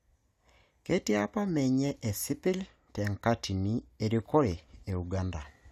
Ketii apa menye esipil te nkatini erikore e Uganda.